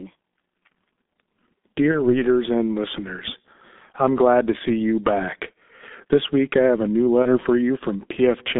Dear readers and listeners, I'm glad to see you back. This week I have a new letter for you from P.F.